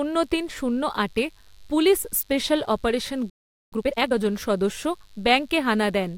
শূন্য তিন শূন্য আটে পুলিশ স্পেশাল অপারেশন গ্রুপের এক ডজন সদস্য ব্যাঙ্কে হানা দেন।